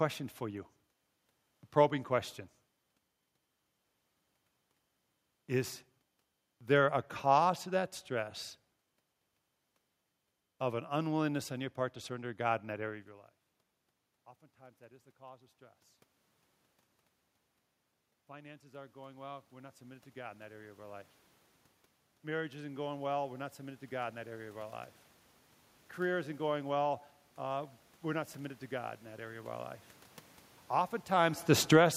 question for you, a probing question. Is there a cause to that stress of an unwillingness on your part to surrender to God in that area of your life? Oftentimes, that is the cause of stress. Finances aren't going well, we're not submitted to God in that area of our life. Marriage isn't going well, we're not submitted to God in that area of our life. Career isn't going well, uh, we're not submitted to God in that area of our life. Oftentimes, the stress